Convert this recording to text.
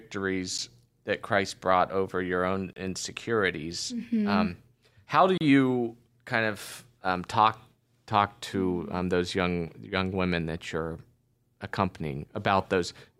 victories that Christ brought over your own insecurities. Mm-hmm. Um, how do you kind of um, talk talk to um, those young young women that you're accompanying about those?